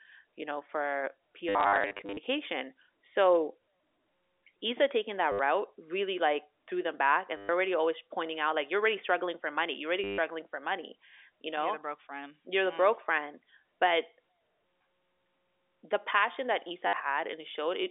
you know for pr and communication so issa taking that route really like threw them back and they're already always pointing out like you're already struggling for money you're already struggling for money you know you're the broke friend you're the mm. broke friend but the passion that issa had and showed it,